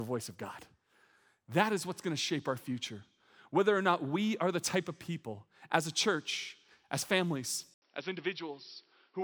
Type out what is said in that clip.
voice of God. That is what's going to shape our future. Whether or not we are the type of people as a church, as families, as individuals who